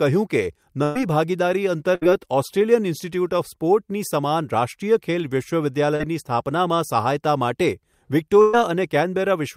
કહ્યું કે નવી ભાગીદારી અંતર્ગત ઑસ્ટ્રેલિયન ઈન્સ્ટીટ્યૂટ ઑફ સ્પોર્ટની સમાન રાષ્ટ્રીય ખેલ વિશ્વવિદ્યાલયની સ્થાપનામાં સહાયતા માટે વિક્ટોરિયા અને કૈનબરા